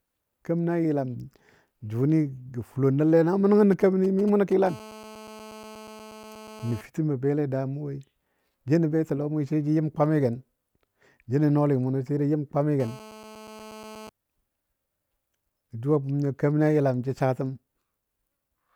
Kəməna yəlam jʊni gə fulɔ nəl lei. Na mʊ nəngənə kemənni mi mʊ nə kilan, nəfitəmɔ bele a daa mʊ woi. jeno betilɔmui sai jə yɨm kwamigən jənɔ nɔɔli munɔ sai jə yɨm kwamigən. Jʊ a bʊm nyo keməna yəlam jə saatəm.